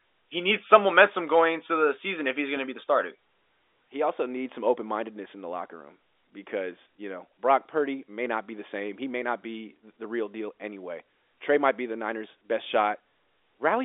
he needs some momentum going into the season if he's going to be the starter. He also needs some open mindedness in the locker room because you know Brock Purdy may not be the same. He may not be the real deal anyway. Trey might be the Niners' best shot. Rally